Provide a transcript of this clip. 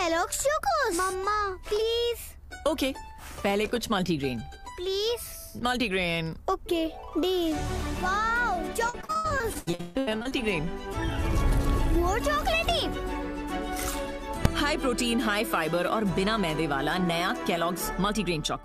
Kellogg's Chocos मम्मा please okay पहले कुछ multigrain please multigrain okay D wow Chocos यही तो है मल्टीग्रेन मोर चॉकलेटी हाई प्रोटीन हाई फाइबर और बिना मैदे वाला नया कैलॉग्स मल्टीग्रेन